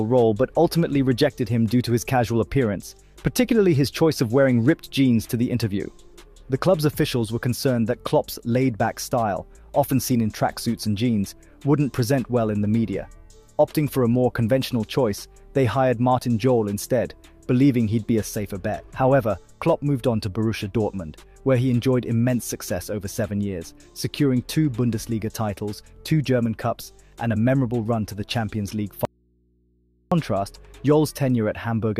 role but ultimately rejected him due to his casual appearance, particularly his choice of wearing ripped jeans to the interview. The club's officials were concerned that Klopp's laid-back style, often seen in tracksuits and jeans, wouldn't present well in the media. Opting for a more conventional choice, they hired Martin Jol instead, believing he'd be a safer bet. However, Klopp moved on to Borussia Dortmund, where he enjoyed immense success over seven years, securing two Bundesliga titles, two German Cups, and a memorable run to the Champions League final. contrast, Jol's tenure at Hamburger